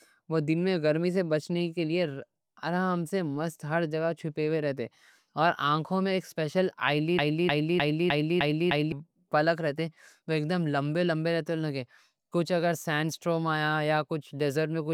وہ دن میں گرمی سے بچنے کے لیے آرام سے مست ہر جگہ چھپے بھی رہتے۔ اور آنکھوں میں ایک سپیشل آئی لیڈ پلک رہتے وہ اکدم لمبے لمبے رہتے ان لوگے۔ کچھ اگر سینڈ اسٹارم آیا یا کچھ ڈیزرٹ میں